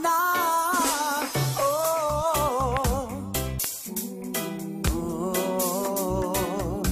na